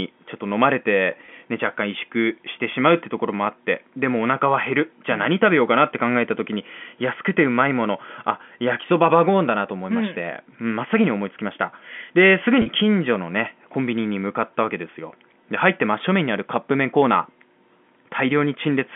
ちょっと飲まれて、ね、若干萎縮してしまうってところもあってでもお腹は減るじゃあ何食べようかなって考えた時に安くてうまいものあ焼きそばバゴーンだなと思いまして、うん、真っ先に思いつきましたですぐに近所のねコンビニに向かったわけですよで入って真正面にあるカップ麺コーナー大量に陳列